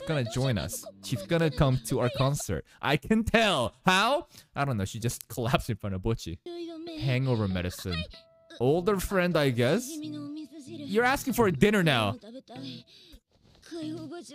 gonna join us. She's gonna come to our concert. I can tell. How? I don't know. She just collapsed in front of Bocchi. Hangover medicine. Older friend, I guess. You're asking for a dinner now.